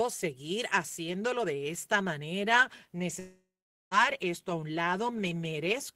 seguir haciéndolo de esta manera, necesito dejar esto a un lado, me merezco